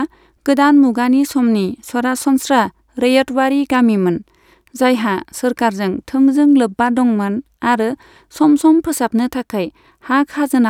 गोदान मुगानि समनि सरासनस्रा रैयतवारि गामिमोन, जायहा सोरखारजों थोंजों लोब्बा दंमोन आरो सम सम फोसाबनो थाखाय हा खाजोनाखौ